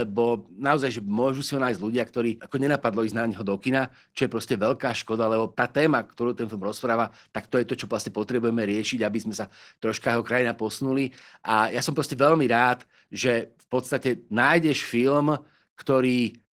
lebo naozaj, že môžu si ho nájsť ľudia, ktorí ako nenapadlo ísť na neho do kina, čo je proste veľká škoda, lebo tá téma, ktorú ten film rozpráva, tak to je to, čo vlastne potrebujeme riešiť, aby sme sa troška jeho krajina posunuli. A ja som proste veľmi rád, že v podstate nájdeš film, ktorý